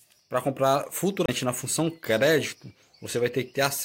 para comprar futuramente na função crédito, você vai ter que ter acesso